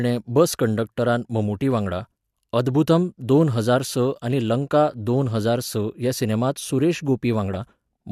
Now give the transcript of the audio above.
तिणें बस कंडक्टरांत ममूटी वांगडा, अद्बुथम दोन हजार स आनी लंका दोन हजार स ह्या सिनेमांत सुरेश गोपी वांगडा,